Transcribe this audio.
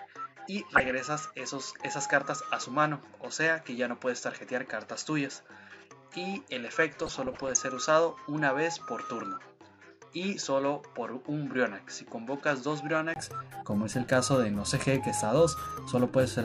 y regresas esos, esas cartas a su mano, o sea que ya no puedes tarjetear cartas tuyas. Y el efecto solo puede ser usado una vez por turno y solo por un Brionax. Si convocas dos Brionax, como es el caso de No que está a dos, solo puedes